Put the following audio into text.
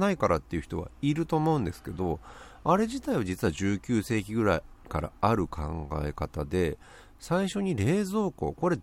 ないからっていう人はいると思うんですけどあれ自体は実は19世紀ぐらいからある考え方で最初に冷蔵庫これ